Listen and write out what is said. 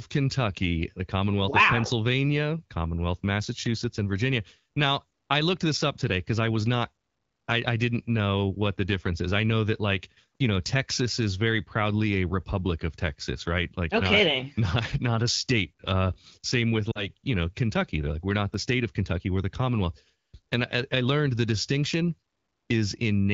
Kentucky, the Commonwealth wow. of Pennsylvania, Commonwealth Massachusetts, and Virginia. Now, I looked this up today because I was not, I, I didn't know what the difference is. I know that, like, you know, Texas is very proudly a Republic of Texas, right? Like, no not, kidding. Not, not a state. Uh, same with, like, you know, Kentucky. They're like, we're not the state of Kentucky, we're the Commonwealth. And I, I learned the distinction is in